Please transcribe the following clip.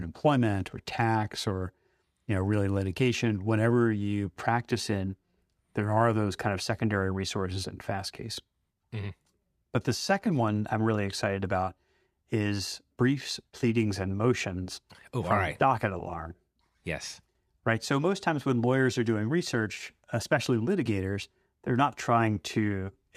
employment or tax or, you know, really litigation. Whenever you practice in, there are those kind of secondary resources in Fastcase. Mm-hmm. But the second one I'm really excited about is briefs, pleadings, and motions. Oh, all right. Docket alarm. Yes. Right. So most times when lawyers are doing research, especially litigators, they're not trying to